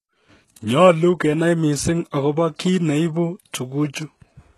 Nyolu kenai mising agobo kiit ne iibu tuguchu